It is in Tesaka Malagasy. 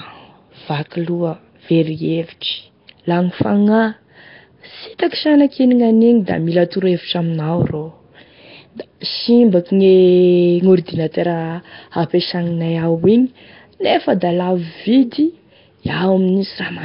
vaky loha, very hevitry, lany fagnahy sy hitako shanaky ino gn'anigny da mila torohevitry aminao ro da simbako gne ordinateur ampesagninay ao igny nefa da lafo vide iaho amin'io sy raha